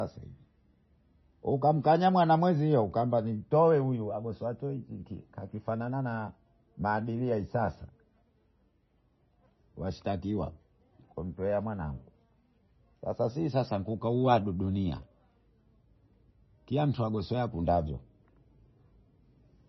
sasahivi ukamjanyamwana mwenzio kwamba nimtoe huyu kakifana na maadili yakisasa washitakiwa wamtoleamwanangu sasa si sasaukauwagu dunia kila mtu nangodisiavyondavo